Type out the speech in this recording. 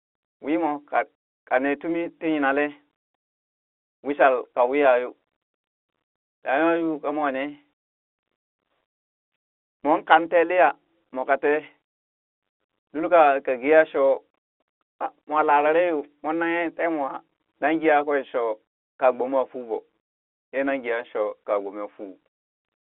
Wiimoo ka ka neee tumi tii yinale wishal ka wiya yoo da nwa yuu ka mwa ne moon kan tee liya moka tee lulka ka gee a shoo mwa larare yoo mon nanghe teemwa nan geen kwen shoo ka gbomafuu ɓoo nan gee aa shoo ka gboma fuu